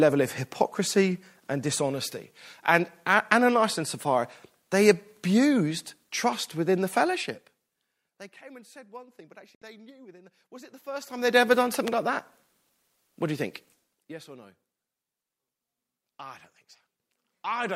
level of hypocrisy and dishonesty. And Ananias and Sapphira, they abused trust within the fellowship. They came and said one thing, but actually they knew within. The, was it the first time they'd ever done something like that? What do you think? Yes or no? I don't think so. I